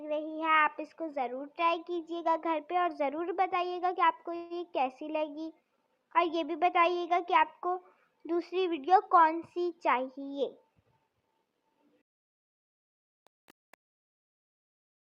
रही है आप इसको ज़रूर ट्राई कीजिएगा घर पे और ज़रूर बताइएगा कि आपको ये कैसी लगी और ये भी बताइएगा कि आपको दूसरी वीडियो कौन सी चाहिए